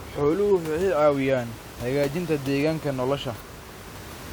Xooluhu waxay caawiyaan hagaajinta deegaanka nolosha.